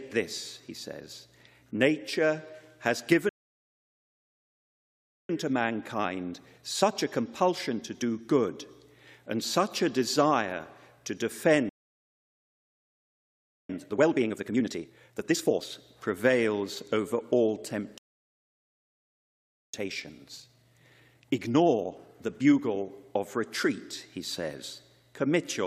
this, he says nature has given to mankind such a compulsion to do good and such a desire to defend the well-being of the community that this force prevails over all temptations. Ignore the bugle of retreat, he says. Commit